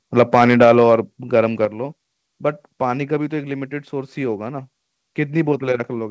पानी डालो और गर्म कर लो बट पानी का भी तो एक लिमिटेड सोर्स ही होगा ना कितनी बोतलें रख लोगे